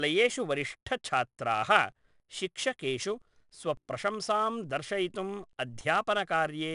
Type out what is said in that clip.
विद्यालयेषु वरिष्ठछात्राः शिक्षकेषु स्वप्रशंसां दर्शयितुं अध्यापनकार्ये